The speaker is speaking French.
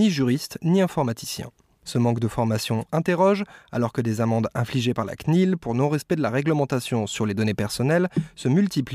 ni juristes ni informaticiens. Ce manque de formation interroge, alors que des amendes infligées par la CNIL pour non-respect de la réglementation sur les données personnelles se multiplient